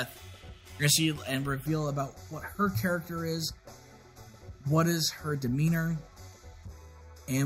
You're going to see and reveal about what her character is, what is her demeanor, and